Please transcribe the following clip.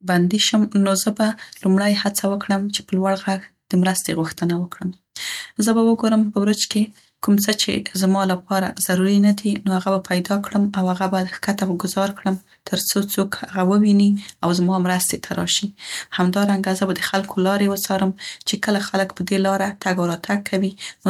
بندي شم نو زه به لومړی هڅه وکړم چې په لوړ غږ د مرستې غوښتنه وکړ. زه به وګورم په برج کې کوم څه چې زما لپاره ضروري ندي، نو هغه به پیدا کړم او هغه به د ښکته ګذار کړم تر څو څوک هغه وویني او زما مرستې ته راشي. همدارنګه زه به د خلکو لارې وڅارم چې کله خلک په دې لاره تګ او راتګ کوي ،نو